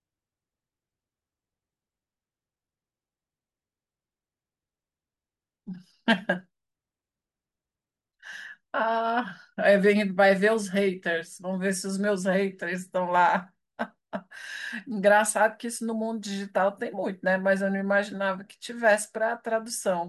Ah, aí vem, vai ver os haters. Vamos ver se os meus haters estão lá. Engraçado que isso no mundo digital tem muito, né? Mas eu não imaginava que tivesse para tradução.